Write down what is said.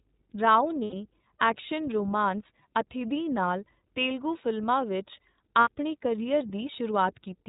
ਰਾਓ ਨੇ action romance Athidhi ਨਾਲ ਤੇਲਗੂ ਫ਼ਿਲਮਾਂ ਵਿੱਚ ਆਪਣੇ ਕਰੀਅਰ ਦੀ ਸ਼ੁਰੂਆਤ ਕੀਤੀ।